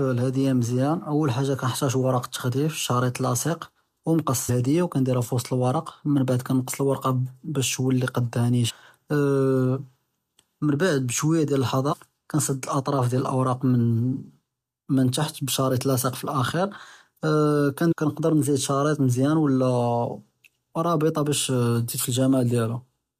אלהדִיה מזיאן אול חאגה כִנחְתָאגו ורק אלתעְ'לִיף, שְריט לאצֶק ומקָּץ, אלהדִיה וכּנדירהא פִווסט אלוּרק, מן בעד כנקּץ אלוּרקה באש תוּלי קדְהָא נִישָאן, אה מן בעד בשוִיָה דיאל אלחצ'ר כנסד אלאטְרָאפ דיאל אלאואראק מן מן תחת בּשְריט לאצק, פלאכִ'יר אה כנקדר נזיד שְריט מזיאן ולא ראבּטָה באש תזיד פלג'מאל דיאלהא.